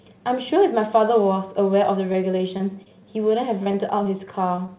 I'm sure if my father was aware of the regulations he wouldn't have rented out his car